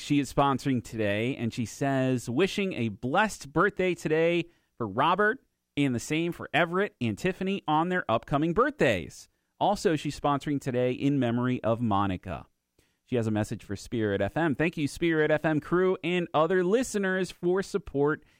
She is sponsoring today, and she says, wishing a blessed birthday today for Robert, and the same for Everett and Tiffany on their upcoming birthdays. Also, she's sponsoring today in memory of Monica. She has a message for Spirit FM. Thank you, Spirit FM crew and other listeners, for support